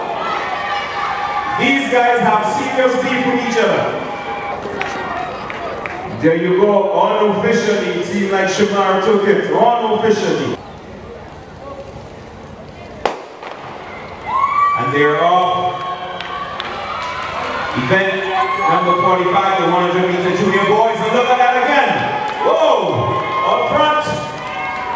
These guys have serious beef with each other. There you go, unofficially, it seemed like Shamar took it, unofficially. And they're off. Event number 45, the 100 meter junior boy.